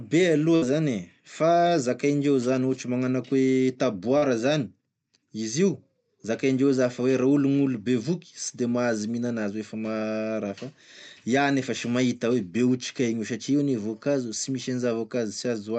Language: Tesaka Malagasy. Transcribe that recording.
be aloa zany e, fa zakaindreo zany ohatry magnano akô e taboara zany, izio zakaindreo za fa raha olo gn'olo bevoky sy de mahazo mihina an'azy oe fa maha-raha fa iao nefa sa mahita oe be otrikaigny io satria io anie vôkazo e, sy misy an'zà vôkazo sy azo